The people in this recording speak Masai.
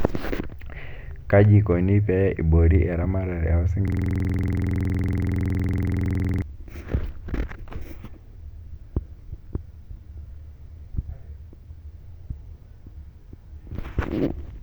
Kaji ikoni pee iboori eramatare oo sinkirr